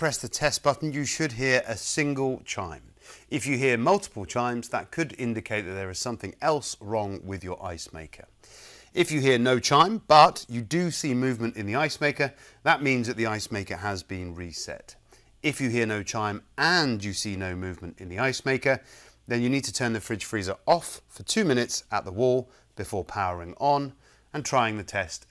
press the test button, you should hear a single chime. If you hear multiple chimes, that could indicate that there is something else wrong with your ice maker. If you hear no chime, but you do see movement in the ice maker, that means that the ice maker has been reset. If you hear no chime and you see no movement in the ice maker, then you need to turn the fridge freezer off for two minutes at the wall before powering on and trying the test